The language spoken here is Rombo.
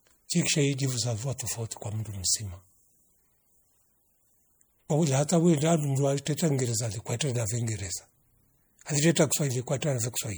Chi kishaiji vuza vua tafouti kwa mndu mlimsima uloliata wenda ndururwa tetenge ngerezare kweite na vingereza hariteta kufa ivakwata ve kiswahili